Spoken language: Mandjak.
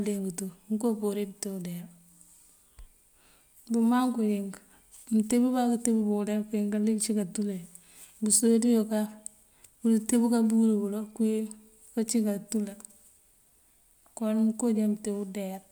bëlíiŋ tú mënko purir pëte udeyar. Bëmankuŋ yink mëtíb bá këtíb bul rek këwín kalik cí katule. Bësotiyo kak këru tíb kabuul bul këwín bací katulá. Kon mënko já mënte udeyar.